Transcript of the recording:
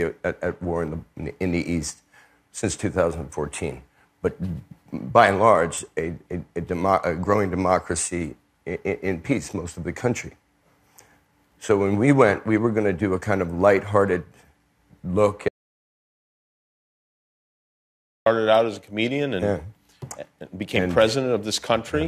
uh, at, at war in the in the east since 2014. But by and large, a, a, a, demo, a growing democracy in, in, peace, most of the country. So when we went, we were going to do a kind of lighthearted look started out as a comedian and, yeah. and became and, president of this country. Yeah.